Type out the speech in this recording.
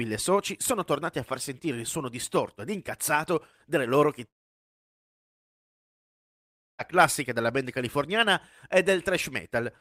e soci sono tornati a far sentire il suono distorto ed incazzato delle loro chitarre classiche della band californiana e del thrash metal,